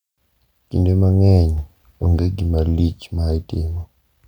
Kinde mang`eny onge gima lich ma itimo.